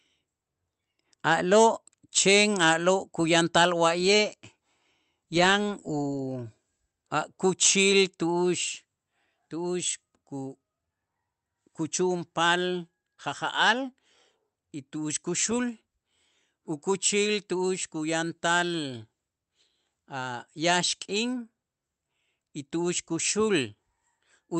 a'lo' chen a'lo' kuyantal wa'ye' yan u a' kuuchil tu'ux tu'ux ku- kuchu'unpal ja'ja'al y tu'ux kuxul ukuuchil tu'ux kuyantal a' yaxk'in y tu'ux kuxul,